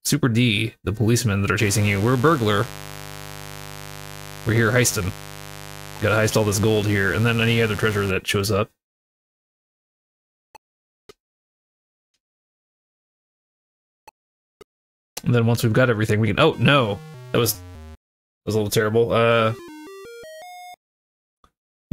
Super D, the policemen that are chasing you. We're a burglar. We're here heisting. Gotta heist all this gold here, and then any other treasure that shows up. And then once we've got everything, we can... Oh, no! That was, that was a little terrible. Uh,